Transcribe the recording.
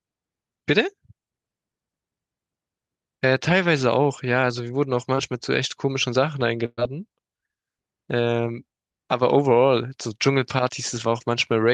bitte? Äh, teilweise auch, ja. Also wir wurden auch manchmal zu echt komischen Sachen eingeladen. Ähm, aber overall, so Dschungelpartys, das war auch manchmal